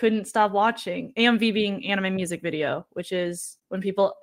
couldn't stop watching. AMV being anime music video, which is when people